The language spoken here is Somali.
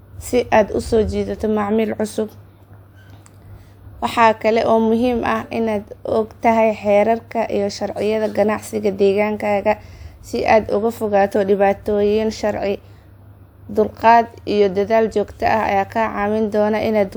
si aad u soo jiidato macaamiil cusub. Waxaa kale oo muhiim ah inaad ogtahay xeerarka iyo sharciyada ganacsiga deegaankaaga si aad uga fogaato dhibaatooyin sharci. Ugu dambeyn, dulqaad iyo dadaal joogto ah ayaa kaa caawin doona inaad